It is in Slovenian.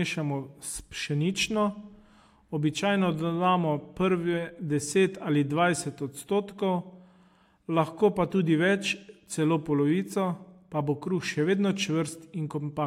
mešamo s pšenično, običajno dodamo prve deset ali dvajset odstotkov, lahko pa tudi več, celo polovico, pa bo kruh še vedno čvrst in